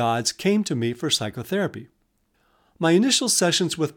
gods came to me for psychotherapy. My initial sessions with